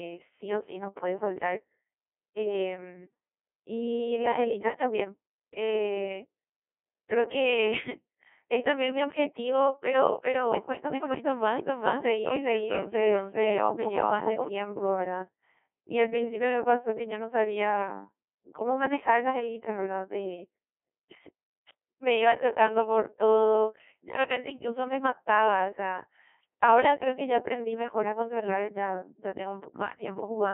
Eh, sí o sí, no puede faltar. Em, y las elitras también. Eh, creo que es también mi objetivo, pero me cuesta un poquito más conseguir, entonces me lleva un poco más de tiempo, ¿verdad? Y al principio me pasó que yo no sabía cómo manejar las elitras, ¿verdad? de me iba chocando por todo. De repente incluso me mataba. O sea, ahora creo que ya aprendí mejor a controlar, ya, ya tengo un po- más tiempo